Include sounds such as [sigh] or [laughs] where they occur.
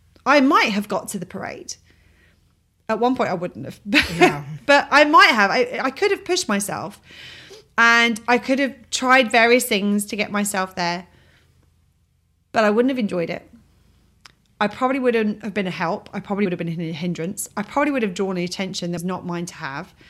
I might have got to the parade. At one point, I wouldn't have, [laughs] but, yeah. but I might have. I, I could have pushed myself and I could have tried various things to get myself there, but I wouldn't have enjoyed it. I probably wouldn't have been a help. I probably would have been a hindrance. I probably would have drawn the attention that was not mine to have.